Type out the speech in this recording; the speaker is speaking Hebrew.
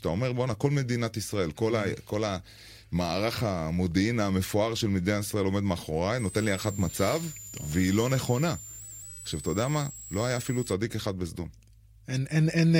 אומר, בואנה, כל מדינת ישראל, כל, ה, כל המערך המודיעין המפואר של מדינת ישראל עומד מאחוריי, נותן לי הערכת מצב, והיא לא נכונה. עכשיו, אתה יודע מה? לא היה אפילו צדיק אחד בסדום. אין, אין, אין אין